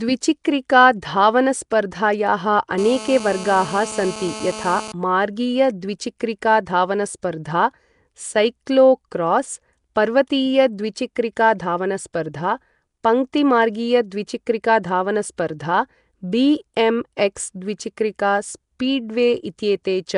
द्विचिक्रिका धावनस्पर्धायाः अनेके वर्गाः सन्ति यथा मार्गीय द्विचिक्रिकाधावनस्पर्धा, सैक्लो क्रास्, पर्वतीय द्विचिक्रिकाधावनस्पर्धा, पङ्क्तिमार्गीय द्विचिक्रिकाधावनस्पर्धा, बि.एम्.एक्स्, द्विचिक्रिका स्पीड्वे इत्येते च।